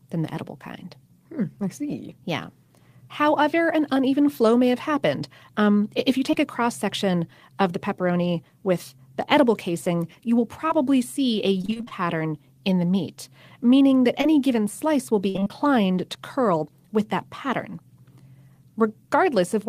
than the edible kind. Hmm, I see. Yeah. However, an uneven flow may have happened. Um, if you take a cross section of the pepperoni with the edible casing, you will probably see a U pattern in the meat, meaning that any given slice will be inclined to curl with that pattern, regardless of